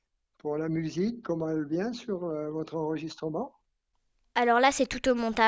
pour la musique, comment elle vient sur euh, votre enregistrement Alors là, c'est tout au montage.